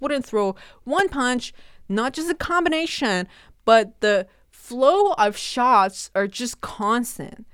wouldn't throw one punch not just a combination, but the flow of shots are just constant.